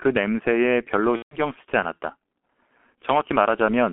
그 냄새에 별로 신경 쓰지 않았다. 정확히 말하자면